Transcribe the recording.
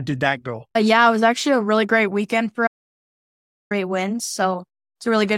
did that go? Uh, yeah, it was actually a really great weekend for straight wins. So it's a really good